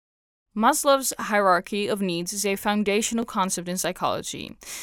Maslow's hierarchy of needs is a foundational concept in psychology.